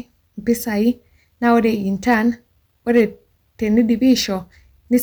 mpisai, naa ore return, ore teneidipi aisho,